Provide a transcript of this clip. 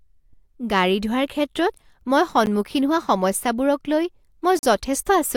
গাড়ী ধোৱাৰ ক্ষেত্ৰত মই সন্মুখীন হোৱা সমস্যাবোৰক লৈ মই যথেষ্ট